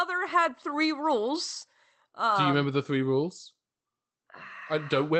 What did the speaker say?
mother had three rules." Um, Do you um, remember the three rules? Uh, I don't wear